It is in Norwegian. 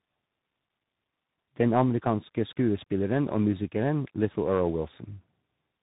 Den amerikanske skuespilleren og musikeren "Little" Earl Wilson.